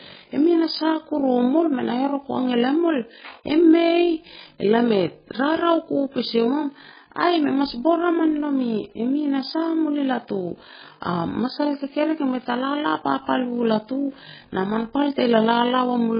E mi na sah kuru mul, e mi na herok wangel e mul", "E mei, e lam e rarau ku pasi mum", "Aih, me mas bor haman nomi, e mi na sah mul i latu, a masal u kekerek mei ta lala papal u latu, na man te lala la wa mu